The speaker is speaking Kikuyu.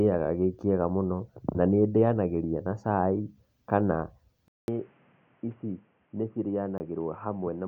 ndĩaga gĩkĩega mũno, na nĩ ndĩanagĩria na cai kana nĩ ici nĩ cĩrĩanagĩrio na